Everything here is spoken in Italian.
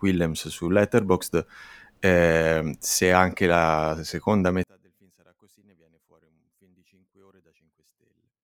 Willems su Letterboxd, eh, se anche la seconda metà del film sarà così, ne viene fuori un film di 5 ore da 5 stelle.